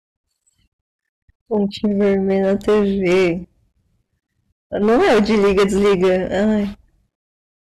Ponte vermelha na TV. Não é o de liga, desliga. Ai,